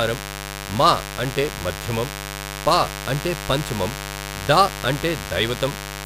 మ అంటే మాధ్యమం, ప అంటే పంచమం, ద అంటే దైవతం,